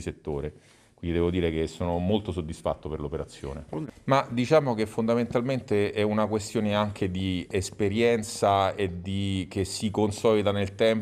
settore. Quindi devo dire che sono molto soddisfatto per l'operazione. Ma diciamo che fondamentalmente è una questione anche di esperienza e di, che si consolida nel